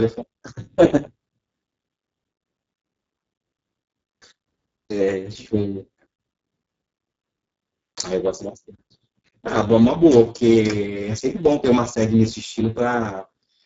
telefone. É, show. Ah, eu gosto bastante. Ah, bom, uma boa, porque é sempre bom ter uma série nesse estilo para